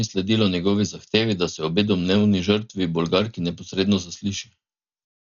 sledilo njegovi zahtevi, da se obe domnevni žrtvi, Bolgarki, neposredno zasliši.